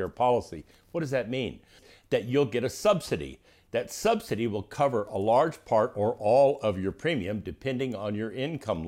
policy. What does that mean? That you'll get a subsidy that subsidy will cover a large part or all of your premium, depending on your income